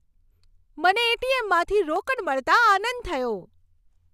મને એ.ટી.એમ.માંથી રોકડ મળતાં આનંદ થયો.